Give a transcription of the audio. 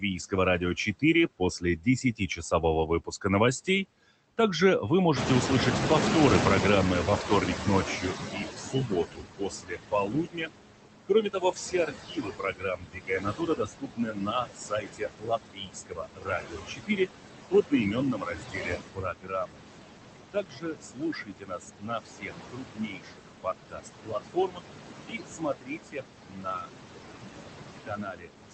Латвийского радио 4 после 10-часового выпуска новостей. Также вы можете услышать повторы программы во вторник ночью и в субботу после полудня. Кроме того, все архивы программ «Дикая натура» доступны на сайте Латвийского радио 4 в одноименном разделе «Программы». Также слушайте нас на всех крупнейших подкаст-платформах и смотрите на канале «Дикая